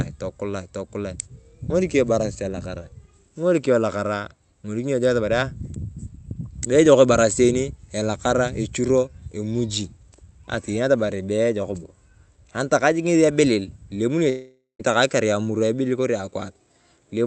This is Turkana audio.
tokulaa tokulae. Ing'olik yong ibarasit elakara ing’olik yong elakaraa toyen yong jik atamaria bee ejok ibarasit eeni elakaraa, ichuro, imuji toyen atamari bee ejou boo. Ani takae jik ng’esi ebilil ilimuni yong kerai amuroo ebilil kori akwaar